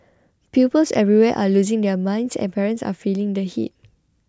pupils everywhere are losing their minds and parents are feeling the heat